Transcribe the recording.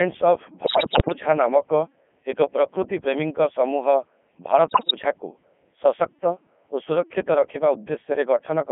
friends of Bharathapuzha' ନାମକ ଏକ ପ୍ରକୃତି ପ୍ରେମୀଙ୍କ ସମୂହ ଭାରତପୁଝାକୁ ସଶକ୍ତ ଓ ସୁରକ୍ଷିତ ରଖିବା ଉଦ୍ଦେଶ୍ୟରେ ଗଠନ